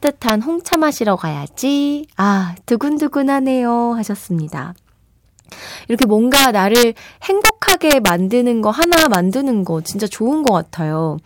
따뜻한 홍차 마시러 가야지. 아, 두근두근하네요. 하셨습니다. 이렇게 뭔가 나를 행복하게 만드는 거 하나 만드는 거 진짜 좋은 것 같아요.